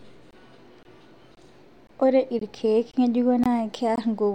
ore irkeek ngejuko na keer